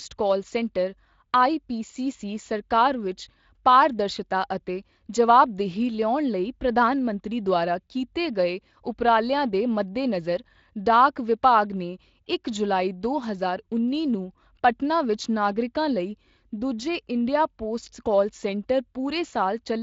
ਕਾਲ centre IPCC ਸਰਕਾਰ ਵਿੱਚ ਪਾਰਦਰਸ਼ਤਾ ਅਤੇ ਜਵਾਬਦੇਹੀ ਲਿਆਉਣ ਲਈ ਪ੍ਰਧਾਨ ਮੰਤਰੀ ਦੁਆਰਾ ਕੀਤੇ ਗਏ ਉਪਰਾਲਿਆਂ ਦੇ ਮੱਦੇਨਜ਼ਰ, ਡਾਕ ਵਿਭਾਗ ਨੇ ਇੱਕ ਜੁਲਾਈ ਦੋ ਹਜ਼ਾਰ ਉੱਨੀ ਨੂੰ ਪਟਨਾ ਵਿੱਚ ਨਾਗਰਿਕਾਂ ਲਈ ਦੂਜੇ ਇੰਡੀਆ ਪੋਸਟ ਕਾਲ ਸੈਂਟਰ ਪੂਰੇ ਸਾਲ ਚੱਲਣ